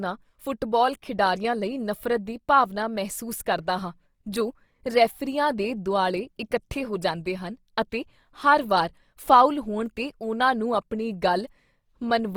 ਉਹਨਾਂ ਫੁੱਟਬਾਲ ਖਿਡਾਰੀਆਂ ਲਈ ਨਫ਼ਰਤ ਦੀ ਭਾਵਨਾ ਮਹਿਸੂਸ ਕਰਦਾ ਹਾਂ ਜੋ ਰੈਫ਼ਰੀਆਂ ਦੇ ਦੁਆਲੇ ਇਕੱਠੇ ਹੋ ਜਾਂਦੇ ਹਨ ਅਤੇ ਹਰ ਵਾਰ ਫਾਉਲ ਹੋਣ 'ਤੇ ਉਨ੍ਹਾਂ ਨੂੰ ਆਪਣੀ ਗੱਲ